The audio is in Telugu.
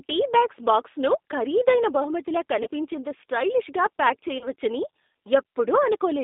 టీ బాగ్స్ బాక్స్ను ఖరీదైన బహుమతిలా కనిపించేంత స్టైలిష్గా ప్యాక్ చేయవచ్చని ఎప్పుడూ అనుకోలేదు.